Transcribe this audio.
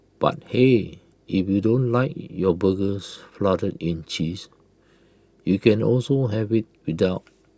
but hey if you don't like your burgers flooded in cheese you can also have IT without